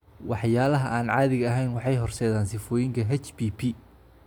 Waxyaalaha aan caadiga ahayn waxay horseedaan sifooyinka HPP.